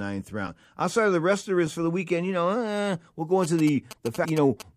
ninth round. Outside of the rest of the results for the weekend, you know, eh, we'll go into the, the fact you know,